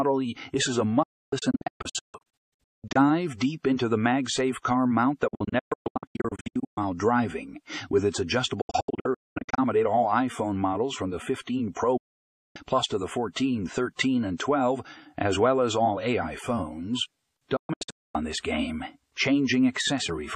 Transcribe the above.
Model E, this is a must listen episode. We dive deep into the MagSafe car mount that will never block your view while driving. With its adjustable holder, it can accommodate all iPhone models from the 15 Pro plus to the 14, 13, and 12, as well as all AI phones. Don't miss out on this game changing accessory for